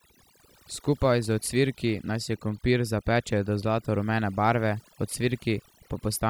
Skupaj z ocvirki naj se krompir zapeče do zlato rumene barve, ocvirki pa